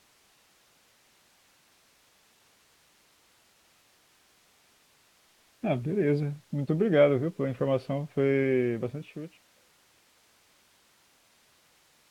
Ah, beleza. Muito obrigado, viu, pela informação. Foi bastante útil. Aí, qualquer coisa, eu.